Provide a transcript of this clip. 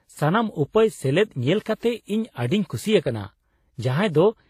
ᱥᱟᱱᱟᱢ ᱩᱯᱟᱹᱭ ᱥᱮᱞᱮᱫ ᱧᱮᱞ ᱠᱟᱛᱮ ᱤᱧ ᱟᱹᱰᱤᱧ ᱠᱩᱥᱤ ᱟᱠᱟᱱᱟ ᱾ ᱡᱟᱦᱟᱭ ᱫᱚ